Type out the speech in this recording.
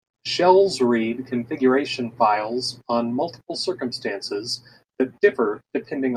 Shells read configuration files on multiple circumstances that differ depending